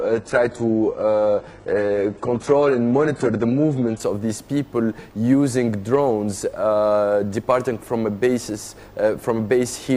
uh, try to uh, uh, control and monitor the movements of these people using drones departing from a basis from a base here